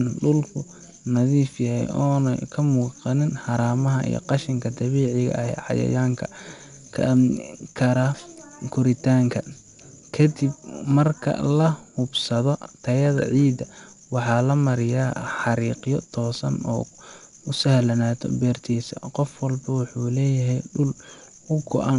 dhulku nadiif yahay oo aanay ka muuqan haramaha iyo qashinka dabiiciga ah ee carqaladeyn kara koritaanka geedaha. Ka dib marka la hubsado tayada ciidda, waxaa la mariyaa xariiqyo toosan si ay u sahlanaato beerista. Qof walba wuxuu leeyahay dhul u go’an